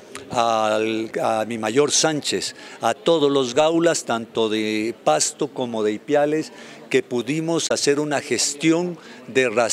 a mi mayor Sánchez, a todos los gaulas, tanto de Pasto como de Ipiales, que pudimos hacer una gestión de